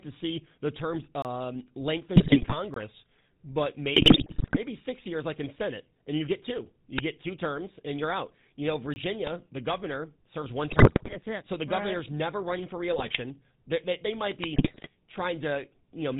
to see the terms um, lengthened in Congress, but maybe maybe six years like in Senate, and you get two. You get two terms and you're out. You know, Virginia, the governor serves one term. That's it. So the governor's right. never running for reelection. They, they, they might be trying to you know